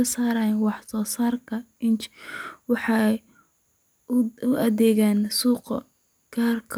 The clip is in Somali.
saaraan wax soo saarka niche waxay u adeegaan suuqyo gaar